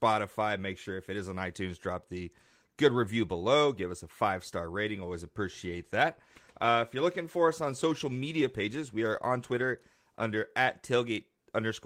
Spotify. Make sure if it is on iTunes, drop the good review below. Give us a five star rating. Always appreciate that. Uh, if you're looking for us on social media pages, we are on Twitter under at Tailgate underscore